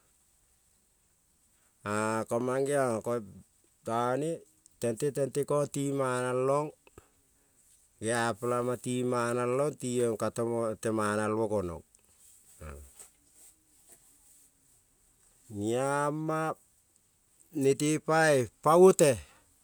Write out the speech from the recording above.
ko mangeong ko tone tente tente kong ti manalong geavpelama ti manalong tiong ka temo tel manalmo gonong, i-ama nete pai pavote,